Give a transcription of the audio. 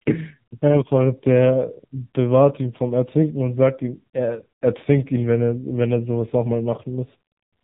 Einfach, der bewahrt ihn vom Ertrinken und sagt ihm, er ertrinkt ihn, wenn er, wenn er sowas nochmal machen muss.